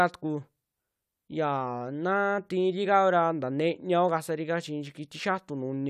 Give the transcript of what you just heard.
kaa tuku xii naa tirikaao ra ntaa nteeniao kasarika chii kitii xiaatu nuni